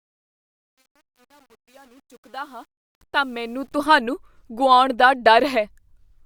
ਜੇ ਮੈਂ ਇਹਨਾਂ ਮੁੱਦਿਆਂ ਨੂੰ ਚੁੱਕਦਾ ਹਾਂ, ਤਾਂ ਮੈਨੂੰ ਤੁਹਾਨੂੰ ਗੁਆਉਣ ਦਾ ਡਰ ਹੈ।